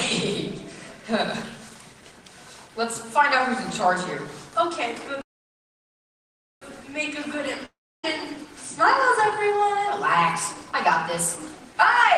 Great! Let's find out who's in charge here. Okay, but make a good impression. Smiles, everyone. Relax. I got this. Hi!